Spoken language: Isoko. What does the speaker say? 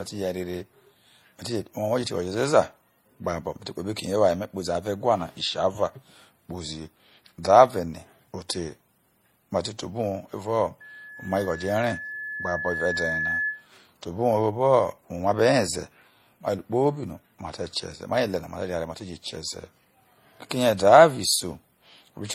te̱je̱rerema ti je oke je te ugho̱jo̱ ezeza gbabo̱ mete kpobo eki nyaiwo̱ ayeme̱ kpozi ava̱ egwana isiava kpozi e̱de̱ avo̱ ene ote ma te te obo̱ uwov evao oma igho̱jo̱ eree gbabo̱ evao e̱de̱ yena. Te obo̱ uwoh mai no, ma be weze̱ mai kpobi na ma te kie̱ze̱ maje̱re no je̱ le̱ no mai kpobi ma re kie̱ze̱ e̱de̱avo̱ isoi obo̱